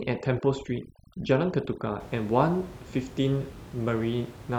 At Temple Street Jalan Ketuka and one'L fifteen Marina